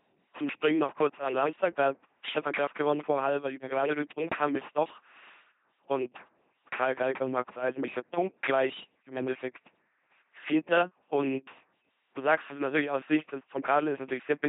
Zum Springen noch kurz am Samstag, da hat Stefan Kraft gewonnen vor Halver Igna Granerüth und Kamil Stoch und Karl Geiger und Markus Eisenbichler punktgleich im Endeffekt Vierter und du sagst es natürlich aus Sicht vom Kadel ist natürlich sehr